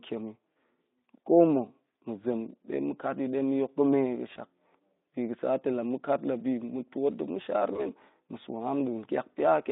toem yi. Ko mo ma̱ zem ɗe ma̱ kat ta̱ ɗe ma̱ yok ga̱me yi ga̱shaƙ, bi ga̱ sa to lama̱ kaf la bima̱ tuot nɗe ma̱shar men, ma̱ sua haam da̱a̱n kiak pya